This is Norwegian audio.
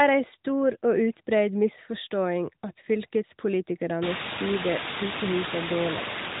er ei stor og utbreidd misforståing at fylkespolitikarane styrde sjukehusa dårleg.